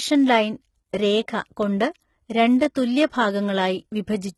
Line) കൊണ്ട് രണ്ട് തുല്യ ഭാഗങ്ങളായി വിഭജിച്ചു.